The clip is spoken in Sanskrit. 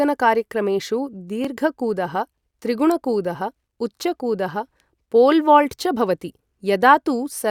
कूर्दनकार्यक्रमेषु दीर्घकूदः, त्रिगुणकूदः, उच्चकूदः, पोलवॉल्ट् च भवति, यदा तु